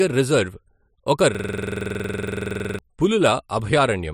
Reserve ఒక పులుల అభయారణ్యం.